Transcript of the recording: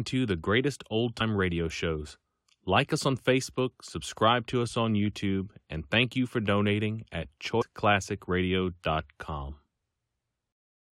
to you the greatest old time radio shows. Like us on Facebook, subscribe to us on YouTube, and thank you for donating at choiceclassicradio.com.